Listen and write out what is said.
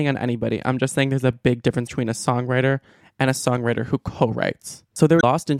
on anybody. I'm just saying there's a big difference between a songwriter and a songwriter who co writes. So there lost in